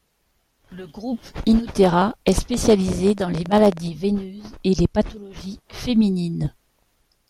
Le groupe Innothéra est spécialisé dans les maladies veineuses et les pathologies féminines.